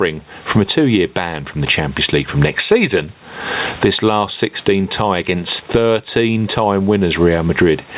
from a two year ban from the Champions League from next season, this last 16 tie against 13 time winners Real Madrid